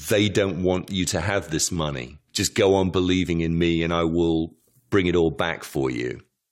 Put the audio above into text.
They don't want you to have this money. Just go on believing in me and I will bring it all back for you.